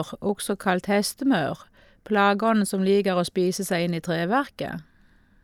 også kalt hestemaur, plageånden som liker å spise seg inn i treverket?